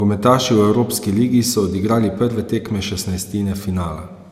Nogometaši v evropski ligi so odigrali prve tekme šestnajstine finala.